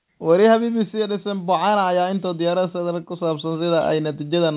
Weriyaha BBC-da Yves Bucyana ayaa inoo diyaariyay saadaal ku saabsan sida ay natiijada